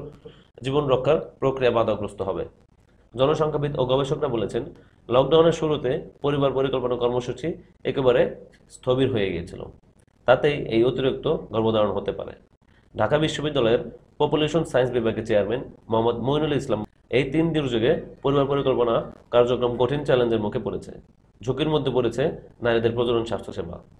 জীবন রক্ষার প্রক্রিয়া বাধাগ্রস্ত হবে জনসংখ্যাবিদ ও গবেষকরা বলেছেন লকডাউনের শুরুতে পরিবার পরিকল্পনা কর্মসূচি একেবারে স্থবির হয়ে গিয়েছিল তাতেই এই অতিরিক্ত গর্ভধারণ হতে পারে ঢাকা বিশ্ববিদ্যালয়ের পপুলেশন সায়েন্স বিভাগের চেয়ারম্যান মোহাম্মদ মইনুল ইসলাম এই তিন দুর্যোগে পরিবার পরিকল্পনা কার্যক্রম কঠিন চ্যালেঞ্জের মুখে পড়েছে ঝুঁকির মধ্যে পড়েছে নারীদের প্রজনন স্বাস্থ্যসেবা